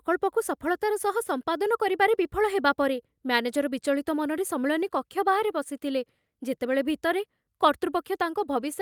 ପ୍ରକଳ୍ପକୁ ସଫଳତାର ସହ ସମ୍ପାଦନ କରିବାରେ ବିଫଳ ହେବା ପରେ, ମ୍ୟାନେଜର ବିଚଳିତ ମନରେ ସମ୍ମିଳନୀ କକ୍ଷ ବାହାରେ ବସିଥିଲେ, ଯେତେବେଳେ ଭିତରେ କର୍ତ୍ତୃପକ୍ଷ ତାଙ୍କ ଭବିଷ୍ୟତ